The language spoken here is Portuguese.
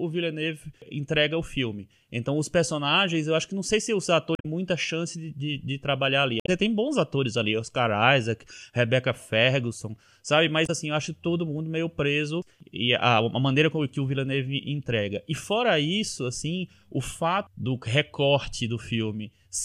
Villeneuve entrega o filme. Então os personagens, eu acho que não sei se os atores muita chance de, de, de trabalhar ali. Você tem bons atores ali, Oscar Isaac, Rebecca Ferguson, sabe? Mas assim, eu acho todo mundo meio preso e a, a maneira como que o Villeneuve entrega. E fora isso, assim, o fato do recorte do filme